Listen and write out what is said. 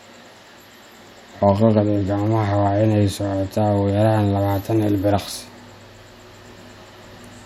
Xoqidda gacmaha waa inay socotaa ugu yaraan labatan ilbiriqsi